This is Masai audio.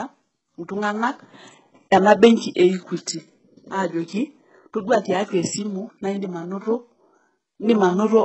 iltung'anak ena  benki e equity aajoki toduaa tiatua esimu naindim anoto indim anoto